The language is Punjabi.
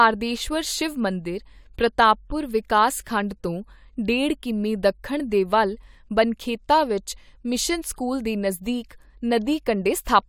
ਪਾਰਦੇਸ਼ਵਰ ਸ਼ਿਵ ਮੰਦਿਰ ਪ੍ਰਤਾਪਪੁਰ ਵਿਕਾਸ ਖੰਡ ਤੋਂ ਡੇਢ ਕੀਮੀ ਦੱਖਣ ਦੇ ਵੱਲ ਬਨਖੇਤਾ ਵਿੱਚ ਮਿਸ਼ਨ ਸਕੂਲ ਦੇ ਨਜ਼ਦੀਕ ਨਦੀ ਕੰਡੇ ਸਥਾਪਤ